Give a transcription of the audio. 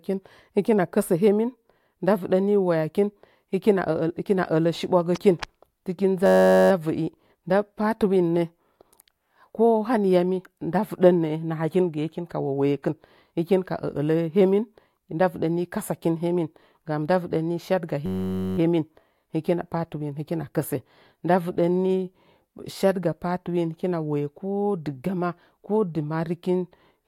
gakin hɨkina kəsə hemin nda vɨxən ni waya kin. hɨkin a əəə ələ shiɓwa gəkin tɨkin dzɨ a vəi nda patɨweinə ko hani yami nda vɨɗən nəə nahakin gɨye hɨkin ka wowoyeka hɨkin ka əələ hemin nda vɨɗən ni kasakin hemin gam nda vəɗən ni shadɨ ga hemin patiwein hɨkɨna kəsə nda vəɗən ni shadɨga patɨwe in kina woye kodɨga ma ko dɨma rekiy